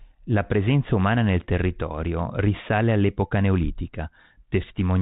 La presenza umana nel territorio, risale all'epoca neolitica, testimoniata